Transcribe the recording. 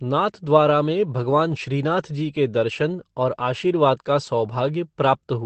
नाथद्वारा में भगवान श्रीनाथजी के दर्शन और आशीर्वाद का सौभाग्य प्राप्त